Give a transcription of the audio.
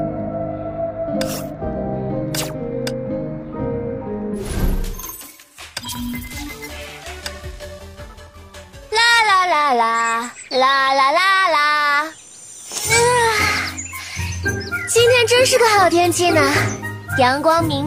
啦啦啦啦，啦啦啦啦！今天真是个好天气呢，阳光明